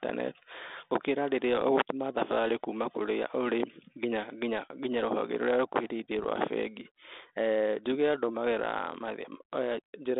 internet gũkĩra rĩrĩa ũgũtuma thabarĩ kuma kũrĩa ũri nginya rũhonge rũrĩa rũkuhĩrĩirie rwa bengi. Njuge ndũmagĩra njĩra